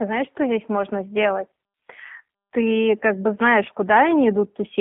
Знаешь, что здесь можно сделать? Ты как бы знаешь, куда они идут тусить.